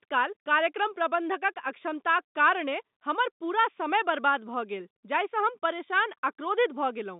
काल कार्यक्रम प्रबन्धकक अक्षमताक कारणेँ हमर पूरा समय बर्बाद भऽ गेल जाहिसँ हम परेशान आ क्रोधित भऽ गेलहुँ।